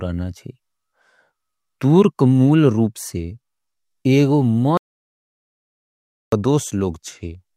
पुराना छे तुर्क मूल रूप। से एक गो मध्य थानाबडोस लोग